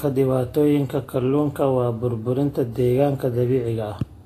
dhibaatooyinka kalluunka waa burburinta deegaanka dabiiciga ah.